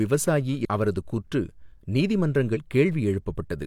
விவசாயி அவரது கூற்று நீதிமன்றங்களில் கேள்வி எழுப்பப்பட்டது.